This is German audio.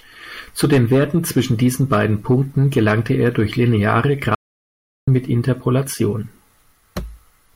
Zu den Werten zwischen diesen beiden Punkten gelangte er durch lineare mit Interpolation.